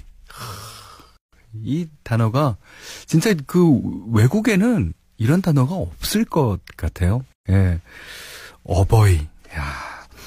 이 단어가 진짜 그 외국에는 이런 단어가 없을 것 같아요. 예. 어버이. 야.